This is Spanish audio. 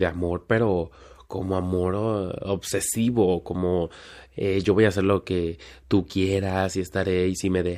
de amor, pero como amor eh, obsesivo, como eh, yo voy a hacer lo que tú quieras y estaré, y si me